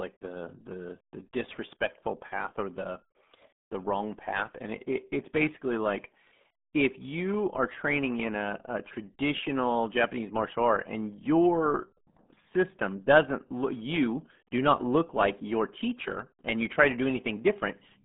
like the the the disrespectful path or the the wrong path, and it, it it's basically like if you are training in a, a, traditional Japanese martial art and you're system doesn't look you do not look like your teacher and you try to do anything different